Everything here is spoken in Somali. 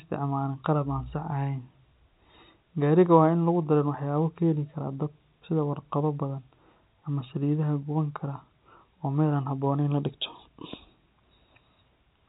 isticmaalin qalab aan sax ahayn. Gaariga waa in aan lagu darin waxyaabo keeni kara dab sida warqado badan ama saliidaha guban kara oo meel aan ku habboonayn la dhigto.